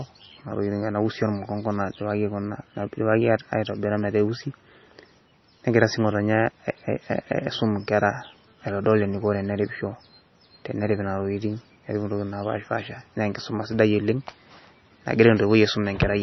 kuna tokitin ena usi ormukonko naidipaki aitobira metaa eusi ormukonko. Negiraa sii ng'otonye aisum nkera aitodol eniko teneripisho, tenerip nena tokitin nirip ntokitin napaashipaasha naa enkisuma sidai oleng' nagira entoiwoi aisum enkerai